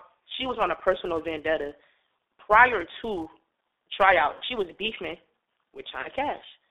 she was on a personal vendetta. Prior to tryouts, she was beefing with China Cash.